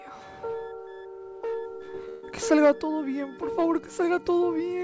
Que salga todo bien, por favor, que salga todo bien.